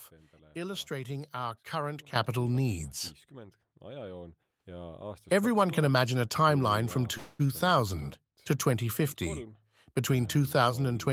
illustrating our current capital needs. Everyone can imagine a timeline from 2000 to 2050. Between 2000 and 2023,